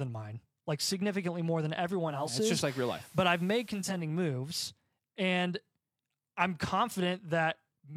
than mine, like significantly more than everyone else's. It's just like real life. But I've made contending moves, and I'm confident that